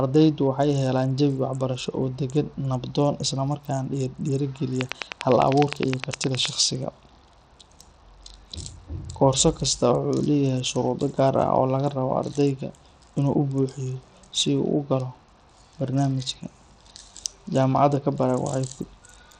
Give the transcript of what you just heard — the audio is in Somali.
Ardaydu waxay helaan jawi waxbarasho oo deggan, nabdoon, isla markaana dhiirrigeliya hal-abuurka iyo kartida shakhsiga. Koorso kasta waxa uu leeyahay shuruudo gaar ah oo laga rabo ardayga in uu buuxiyo si uu u galo barnaamijka. Jaamacadda Kabarak waxay